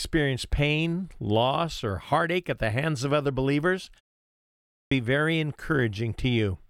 experienced pain, loss, or heartache at the hands of other believers, be very encouraging to you.